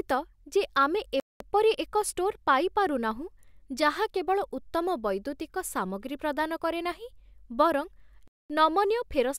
ଯେ ଆମେ ଏପରି ଏକ ଷ୍ଟୋର୍ ପାଇପାରୁନାହୁଁ ଯାହା କେବଳ ଉତ୍ତମ ବୈଦ୍ୟୁତିକ ସାମଗ୍ରୀ ପ୍ରଦାନ କରେ ନାହିଁ ବରଂ ନମନୀୟ ଫେରସ୍ତ